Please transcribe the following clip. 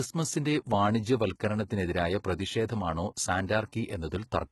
ക്രിസ്മസിന്റെ വാണിജ്യവൽക്കരണത്തിനെതിരായ പ്രതിഷേധമാണോ സാന്റാർക്കി എന്നതിൽ